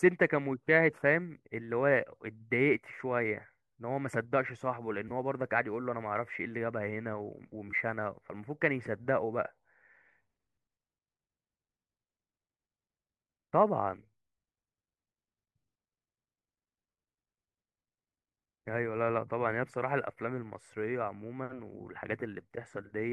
انت كمشاهد فاهم اللي هو اتضايقت شويه ان هو ما صدقش صاحبه لان هو برضك قاعد يقول له انا ما اعرفش ايه اللي جابها هنا و- ومش انا فالمفروض كان يصدقه بقى طبعا ايوه لا لا طبعا هي بصراحه الافلام المصريه عموما والحاجات اللي بتحصل ديت